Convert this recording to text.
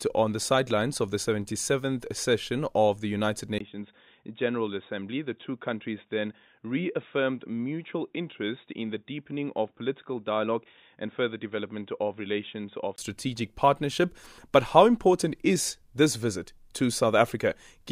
on the sidelines of the 77th session of the United Nations General Assembly. The two countries then reaffirmed mutual interest in the deepening of political dialogue and further development of relations of strategic partnership. But how important is this visit to South Africa,